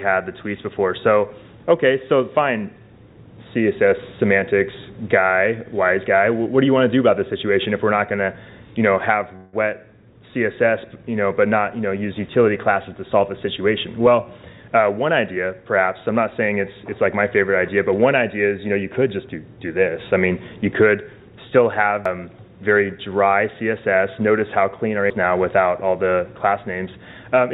had the tweets before so okay so fine css semantics guy wise guy what do you want to do about this situation if we're not going to you know, have wet CSS, you know, but not, you know, use utility classes to solve a situation? Well, uh, one idea, perhaps, I'm not saying it's, it's like my favorite idea, but one idea is, you know, you could just do, do this. I mean, you could still have um, very dry CSS. Notice how clean our is now without all the class names. Um,